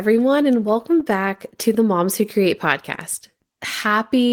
everyone, and welcome back to the Moms Who Create podcast. Happy